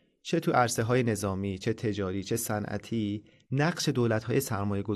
چه تو عرصه های نظامی، چه تجاری، چه صنعتی نقش دولت های سرمایه